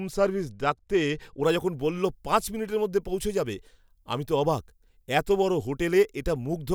Service ডাকতে ওরা যখন বলল পাঁচ মিনিটের মধ্যে পৌঁছে যাবে, আমি তো অবাক! এতো বড় হোটেলে এটা মুগ্ধ